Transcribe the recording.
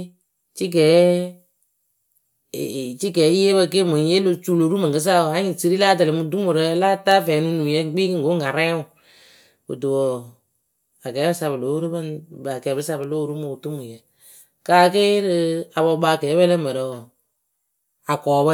cɩkɛɛ yiyeepǝ ke mɨŋ ye lo suloru mɨkɨsa wɔɔ anyɩŋ siri láa tɛlɩ mɨ dumurǝ láa taa fɛɛ nunuŋyǝ ŋ kpii kɨ ŋ ko ŋ ka rɛ ŋwɨ. kɨto wɔɔ akɛɛpɨsa pɨ lóo pɨŋ akɛɛpɨ sa pɨ lóo ru motumui. kaake rɨ apɔkpakɛpɨ lǝ mǝrǝ wɔɔ akɔɔpǝ